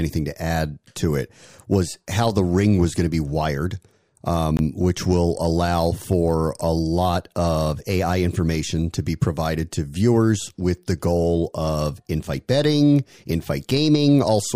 anything to add to it, was how the ring was going to be wired, um, which will allow for a lot of AI information to be provided to viewers with the goal of in-fight betting, in-fight gaming, all